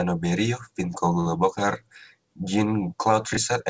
Berio, Vinko Globokar, Jean-Claude Risset,